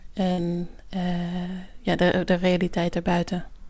En ja, de, de realiteit erbuiten.